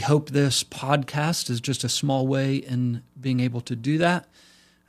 hope this podcast is just a small way in being able to do that.